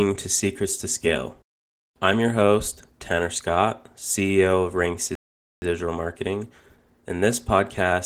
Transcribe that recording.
to Secrets to Scale. I'm your host, Tanner Scott, CEO of Ranks to Digital Marketing, and this podcast